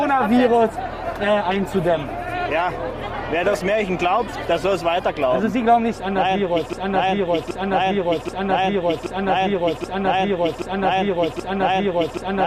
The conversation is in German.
Coronavirus äh, einzudämmen. Ja, Wer das Märchen glaubt, der soll es weiter glauben. Also Sie glauben nicht an das Nein, Virus? ich